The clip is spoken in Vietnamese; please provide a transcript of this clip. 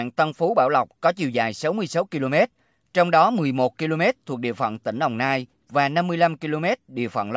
Tân Phú Bảo Lộc có chiều dài 66 km, trong đó 11 km thuộc địa phận tỉnh Đồng Nai và 55 km địa phận